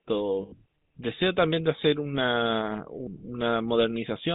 cierto deseo también de hacer una, una modernización